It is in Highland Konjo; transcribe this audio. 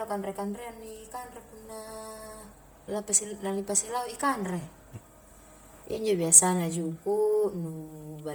kanre-kanreanga ni kanre punna la pasi-lani pasi lau i kanre, iya injo biasana juku, nu